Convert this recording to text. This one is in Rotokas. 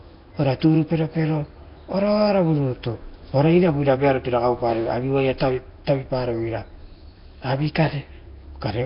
ora turuperopero ora oarava rutu ora iruava vearoto era aviuaua tavi paroveira avikare